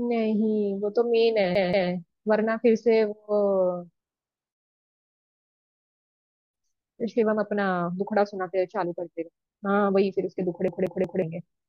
नहीं वो तो मेन है वरना फिर से वो शिवम अपना दुखड़ा सुनाते चालू कर देगा हाँ वही फिर उसके दुखड़े पड़ेंगे दुख